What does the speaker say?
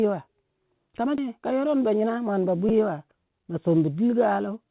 muan ba bwyiwa ma sombu dilgu aliu,